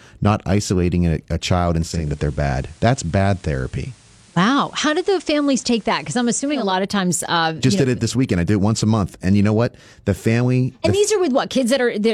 not isolating a, a child and saying that they're bad. That's bad therapy. Wow. How did the families take that? Because I'm assuming a lot of times. Uh, Just know, did it this weekend. I do it once a month. And you know what? The family. And the these are with what? Kids that are